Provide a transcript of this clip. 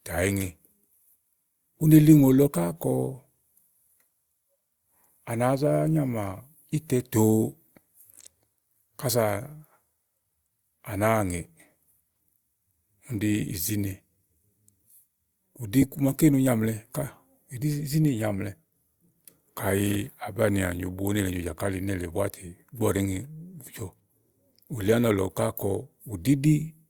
kày, ú ne li ùŋò lɔ ká kɔ à nàáá zá nyamà ítɛ tòo kása à nàáa ŋèè. úni ɖí izí ne, ù ɖi iku maké no nyaàmlɛ ká. úni izí ne nyàaàmlɛ. kayi àá banìià nyo búwa nélèe nyo jàkáli búá tè ígbɔ ɔwɔ ɖèé ŋe, ùú jɔ. ù liánɔ̀lɔ ká kɔn, ù ɖíɖí